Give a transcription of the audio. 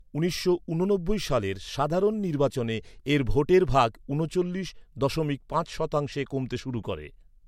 উনিশশো ঊননব্বিই সালের সাধারণ নির্বাচনে এর ভোটের ভাগ ঊনচল্লিশ দশমিক পাঁচ শতাংশে কমতে শুরু করে।